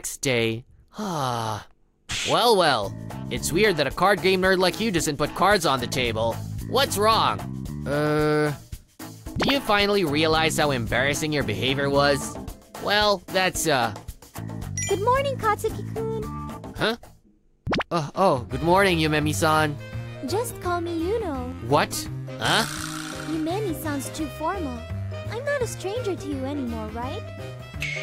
next day, Ah. well, well. It's weird that a card game nerd like you doesn't put cards on the table. What's wrong? Uh. Do you finally realize how embarrassing your behavior was? Well, that's, uh. Good morning, Katsuki-kun. Huh? Uh, oh, good morning, Yumemi-san. Just call me Yuno. What? Huh? Yumemi sounds too formal. I'm not a stranger to you anymore, right?